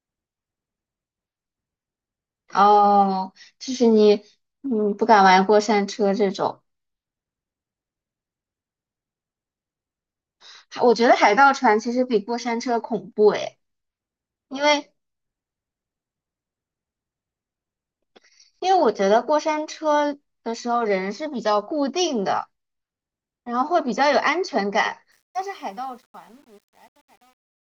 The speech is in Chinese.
哦，就是你，嗯，不敢玩过山车这种。还我觉得海盗船其实比过山车恐怖诶，因为因为我觉得过山车的时候人是比较固定的，然后会比较有安全感，但是海盗船不是，而且海盗船它